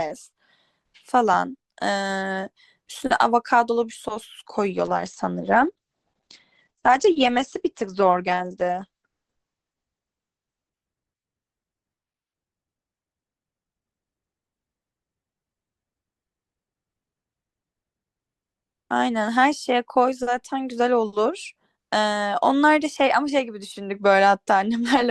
falan. Ee, üstüne avokadolu bir sos koyuyorlar sanırım. Sadece yemesi bir tık zor geldi. Aynen her şeye koy zaten güzel olur. Ee, onlar da şey ama şey gibi düşündük böyle hatta annemlerle